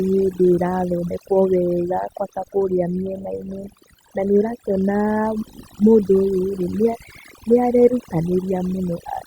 hĩndĩ ĩrathondekũo wega kwanza kũrĩa mĩenainĩ na nĩ ũrakĩona mũndũ ũyũ nĩ arerutanĩria mũno